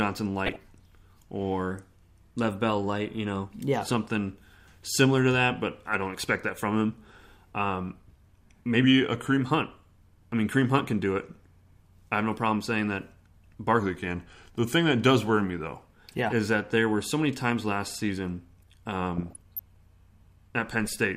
Johnson light or Lev Bell light, you know, yeah. something similar to that, but I don't expect that from him. Um, maybe a Kareem Hunt. I mean, Kareem Hunt can do it. I have no problem saying that Barkley can. The thing that does worry me though yeah. is that there were so many times last season um, at Penn State